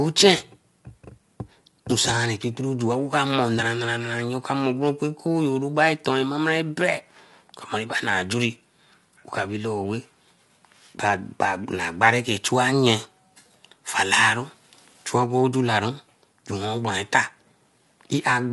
ochen kusani oka mor naranara nye. oka mor ku kooo ebanri toran meben kra juri oka weeh lo oweeh agba see chura nye fallaeru, chu obo jularu wen ogboron eta. Lagba